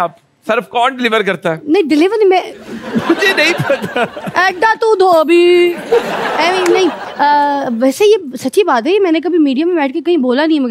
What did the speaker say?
आप सरफ कौन डिलीवर करता है नहीं डिलीवर मैं मुझे नहीं पता एकदा तू धो अभी नहीं वैसे ये सच्ची बात है मैंने कभी मीडिया में बैठ के कहीं बोला नहीं